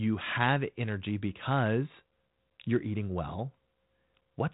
you have energy because you're eating well. What's